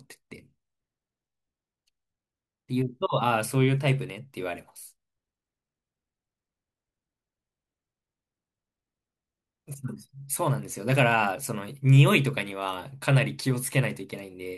って言って。って言うと、ああ、そういうタイプねって言われます。そうですそうなんですよ。だから、その、匂いとかにはかなり気をつけないといけないんで、